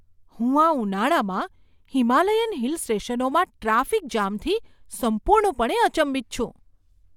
હું આ ઉનાળામાં હિમાલયન હિલ સ્ટેશનોમાં ટ્રાફિક જામથી સંપૂર્ણપણે અચંબિત છું!